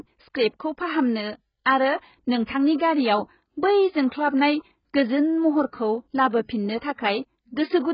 स्क्रेपखौ फाहामनो आरो नोंथांनि गारिआव बै जोंख्लाबनाय, गोजोन महरखौ लाबोफिननो थाखाय गोसो